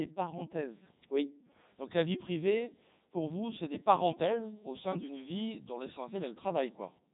parenthèses. Oui. Donc la vie privée, pour vous, c'est des parenthèses au sein d'une vie dont l'essentiel est le travail, quoi